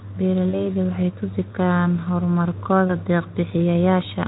Beeralayda waxay tusi karaan horumarkooda deeq bixiyayaasha.